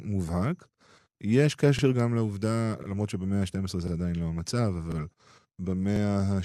מובהק. יש קשר גם לעובדה, למרות שבמאה ה-12 זה עדיין לא המצב, אבל במאה